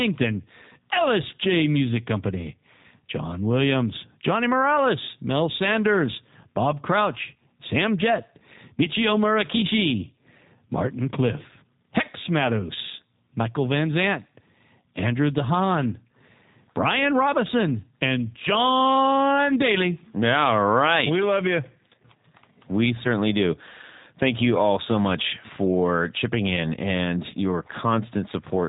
Pennington, LSJ Music Company, John Williams, Johnny Morales, Mel Sanders, Bob Crouch, Sam Jett, Michio Murakishi, Martin Cliff, Hex Matos, Michael Van Zant, Andrew DeHaan, Brian Robison, and John Daly. All right. We love you. We certainly do. Thank you all so much for chipping in and your constant support